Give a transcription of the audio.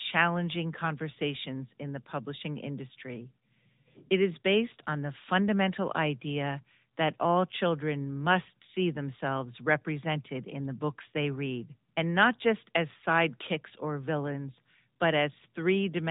challenging conversations in the publishing industry. It is based on the fundamental idea that all children must see themselves represented in the books they read, and not just as sidekicks or villains, but as three